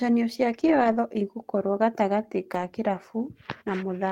Ngucanio cia kĩwatho igũkorwo gatagatĩ wa kĩrabu na mũthaki.